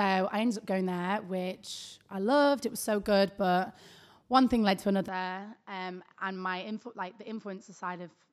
I ended up going there, which I loved. It was so good, but one thing led to another, um, and my info, like the influencer side of